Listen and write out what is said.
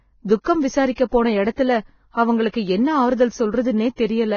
துக்கம் விசாரிக்க போன இடத்துல , அவங்களுக்கு என்ன ஆறுதல் சொல்றதுன்னே தெரியல.